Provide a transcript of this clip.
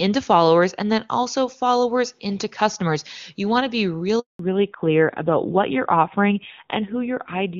into followers and then also followers into customers. You want to be really, really clear about what you're offering and who your ideal